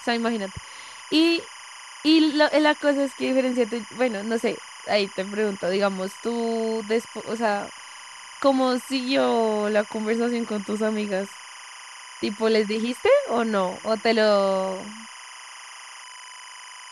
O sea, imagínate. Y, y lo- la cosa es que diferenciate, bueno, no sé, ahí te pregunto, digamos, tú después, o sea. ¿Cómo siguió la conversación con tus amigas? ¿Tipo, les dijiste o no? ¿O te lo...?